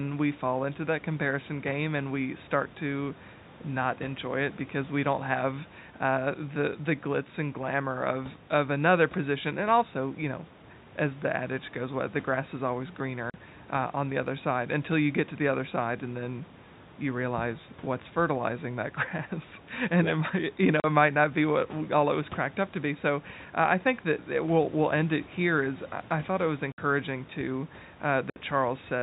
we fall into that comparison game and we start to not enjoy it because we don't have uh, the the glitz and glamour of of another position, and also you know. As the adage goes, what well, the grass is always greener uh, on the other side until you get to the other side, and then you realize what's fertilizing that grass, and yeah. it might, you know it might not be what all it was cracked up to be. So uh, I think that it, we'll we'll end it here. Is I, thought it was encouraging too uh, that Charles said